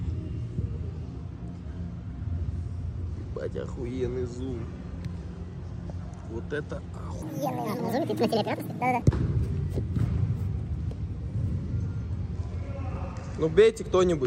Ебать, охуенный зум. Вот это охуенный а, зум. А, ты на зуме? Ты, ты на телеоператорстве? Да-да-да. Ну бейте кто-нибудь.